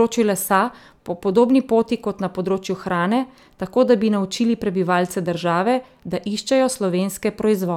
področju lesa po podobni poti kot na področju hrane tako, da bi naučili prebivalce države, da iščejo slovenske proizvode.